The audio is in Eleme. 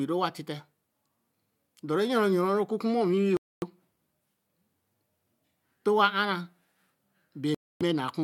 re wa tite dor ru yoru yoru ru ku ku ma ewiwiyo too wa ar ra be mme naā kur